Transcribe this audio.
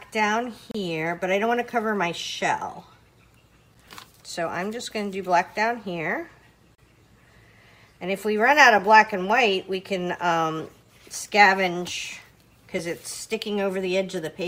down here, but I don't want to cover my shell. So I'm just going to do black down here. And if we run out of black and white, we can um, scavenge because it's sticking over the edge of the